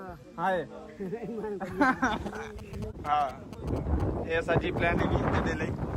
हाय हां ए हाँ। जी प्लान भी एडे ले